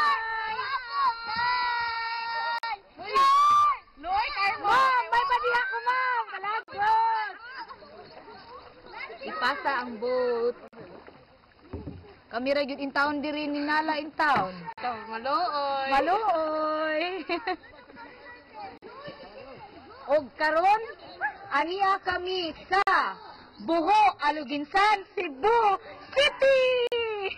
Lord, kayo mo! Ma'am, may padiha ko, ma'am! Kalagos! Ipasa ang boat. Kami ra in town diri ni Nala in town. Maluoy. Maluoy. Og karon Aniya kami sa Buho, Aluginsan, Cebu City!